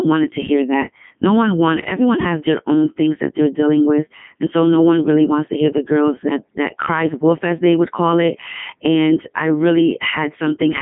wanted to hear that. No one want everyone has their own things that they're dealing with. And so no one really wants to hear the girls that that cries wolf as they would call it. And I really had something